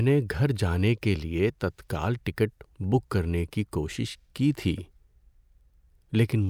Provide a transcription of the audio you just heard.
نے گھر جانے کے لیے تتکال ٹکٹ بک کرنے کی کوشش کی تھی لیکن